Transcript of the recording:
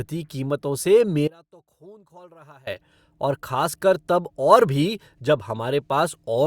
कीमतों से मेरा है और खास कर तब और भी जब हमारे पास और